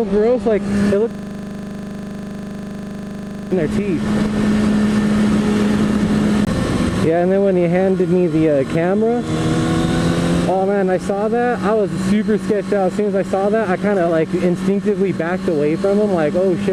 gross. Like it looked and their teeth. Yeah, and then when he handed me the uh, camera, when I saw that, I was super sketched out. As soon as I saw that, I kind of like instinctively backed away from him, like, oh shit,